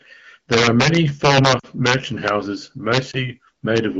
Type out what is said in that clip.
There are many former merchant houses, mostly made of